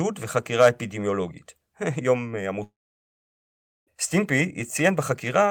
וחקירה אפידמיולוגית. יום אה, עמוס סטימפי ציין בחקירה